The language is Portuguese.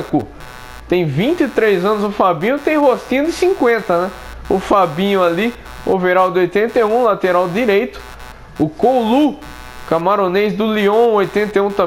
tem 23 anos o Fabinho, tem rostinho de 50, né? O Fabinho ali, overall de 81, lateral direito. O Coulu, camaronês do Lyon, 81